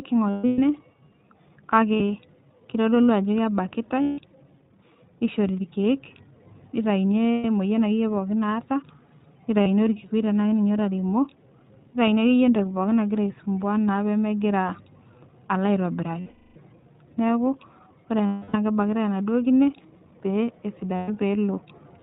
king'ojine kake kitodolu ajo kebakitae nishori irkeek nitaini emoyian akeyie naata nitaini orkikwei tenaa keninye otaremo nitaini akeyie entoki pookin nagira naa aisumbua pemegira alo aitobiraki neeku ore naa kebakitae enaduo kine pee esidanu peelo